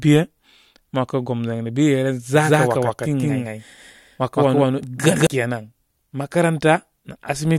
be, mə 'wakə gemzwayne bə' i reren zakə wakati ə a'y. Mə 'wakə wanu gəən kenan. makaranta, nə asimiti